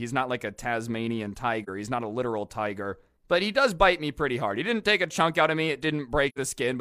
He's not like a Tasmanian tiger. He's not a literal tiger. But he does bite me pretty hard. He didn't take a chunk out of me. It didn't break the skin,